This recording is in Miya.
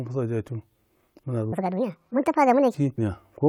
pɨsa jalyu mɨna zuwusɨ ga duniya mɨnta pagam minɔki duniya